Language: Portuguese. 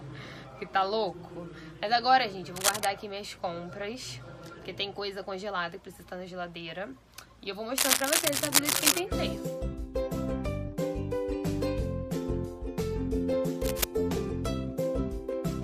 que tá louco. Mas agora, gente, eu vou guardar aqui minhas compras, que tem coisa congelada que precisa estar na geladeira. E eu vou mostrando pra vocês a vida de quem tem treino.